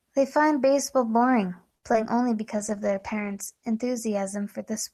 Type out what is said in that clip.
They find baseball boring, playing only because of their parents' enthusiasm for the